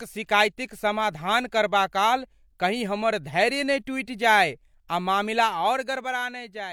सिकाइतक समाधान करबा काल कहीँ हमर धैर्य ने टूटि जाय आ मामिला आर गड़बड़ा ने जाए